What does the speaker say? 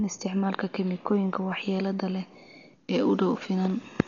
isticmaalka kiimikooyinka waxyeelada leh ee u dhow finan.